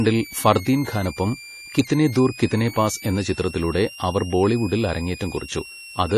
രണ്ടില് ഫർദീൻ ഖാനൊപ്പം 'കിത്നെ ദുർ കിത്നെ പാസ്' എന്ന ചിത്രത്തിലൂടെ അവർ ബോളിവുഡിൽ അരങ്ങേറ്റം കുറിച്ചു, അത്